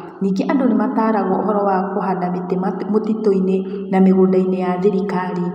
Ningĩ andũ nĩmataragwo ũhoro wa kũhanda mĩtĩ mũtitũ-inĩ na mĩgũndainĩ ya thirikari,